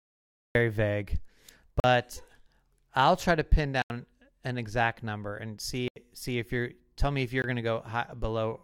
very vague, but I'll try to pin down an exact number and see see if you're tell me if you're going to go high, below